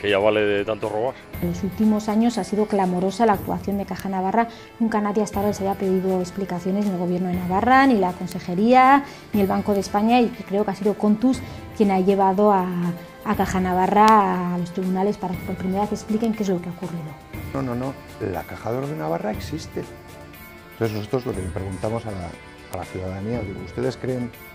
que ya vale de tanto robar. En los últimos años ha sido clamorosa la actuación de Caja Navarra. Nunca nadie hasta ahora se haya pedido explicaciones ni el Gobierno de Navarra, ni la Consejería, ni el Banco de España y creo que ha sido Contus quien ha llevado a, Caja Navarra a los tribunales para que por primera vez expliquen qué es lo que ha ocurrido. No, no, no, la Caja de Oro de Navarra existe. Entonces nosotros lo que le preguntamos a la, ciudadanía, digo, ¿ustedes creen